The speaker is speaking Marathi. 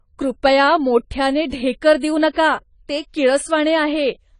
कृपया मोठयाने ढेकर देऊ नका, ते किळसवाणे आहे.